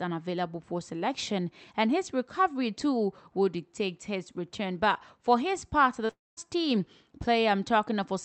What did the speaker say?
unavailable for selection, and his recovery too will dictate his return. But for his part, the first team player I'm talking of,